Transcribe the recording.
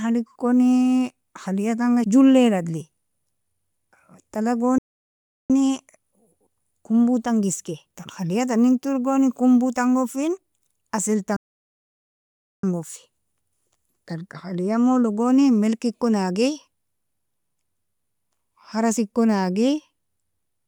nahali koni, khaliyyatanga jollel adli, tala goni kumbutang iske, tar khaliyyatanin tulgoni kumbutangon fin, asseltan gon fei, tar khaliyyan molo goni melikikon aagi, harssikon aagi,